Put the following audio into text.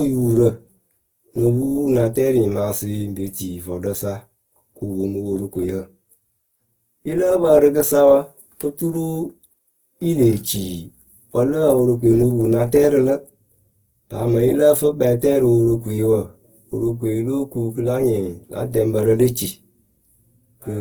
yupurǝ.,ŋ no pupu ŋ na tɛɛ rɨ nyɩmaasɩɩ ŋ pe tii vɔɔɖɨsa kɨ wɨ poŋ mɨ Worokoyǝ Yɨ lǝ́ǝ pǝ ǝrɨkɨsa wa, oturu yɨ lee ci wǝ lǝ wǝ Worokoe ŋ no pu na tɛɛ rɨ lǝ Paa mɨŋ yɨ lǝ fɨ kpɛɛtɛɛ rɨ Worokoyǝ wǝǝ, Worokoe lóo ku kɨ la nyɩŋ lǎ dɛŋbǝrǝ le ci Kɨɨ